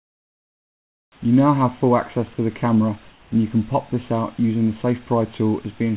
You now have full access to the camera and you can pop this out using the Safe Pry tool as being